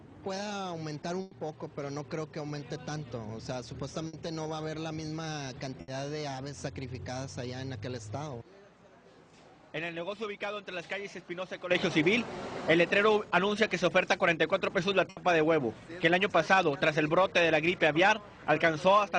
pueda aumentar un poco, pero no creo que aumente tanto. O sea, supuestamente no va a haber la misma cantidad de aves sacrificadas allá en aquel estado. En el negocio ubicado entre las calles Espinosa y Colegio Civil, el letrero anuncia que se oferta 44 pesos la tapa de huevo, que el año pasado, tras el brote de la gripe aviar, alcanzó hasta 60